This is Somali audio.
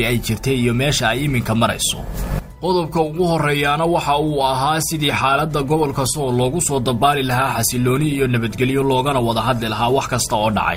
ay jirtay iyo meesha ay iminka marayso qodobka ugu horeeyaana waxa uu ahaa sidii xaaladda gobolka kasta loogu soo dabaali lahaa xasilooni iyo nabadgelyo loogana wada hadli lahaa wax kasta oo dhacay